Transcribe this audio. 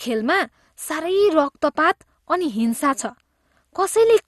खेलमा साह्रै रक्तपात अनि हिंसा छ। कसैले